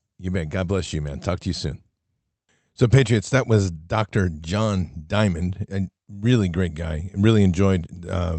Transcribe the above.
You bet. God bless you, man. Talk to you soon. So, Patriots, that was Dr. John Diamond. And really great guy. Really enjoyed um,